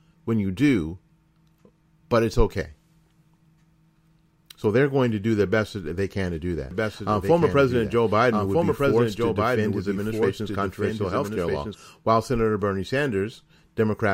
when you do, but it's okay. So they're going to do their best that they can to do that. Uh, former President Joe Biden would be forced to defend his administration's controversial health care law, while Senator Bernie Sanders, Democrat